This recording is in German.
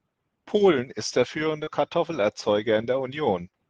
Polen ist der führende Kartoffelerzeuger in der Union,